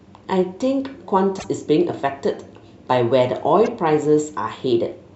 I think Qantas is being affected by where the oil prices are headed